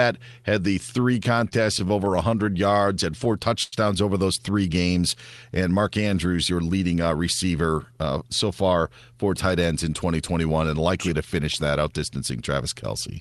that, had the three contests of over 100 yards, had four touchdowns over those three games, and Mark Andrews, your leading uh, receiver uh, so far for tight ends in 2021, and likely to finish that outdistancing Travis Kelce.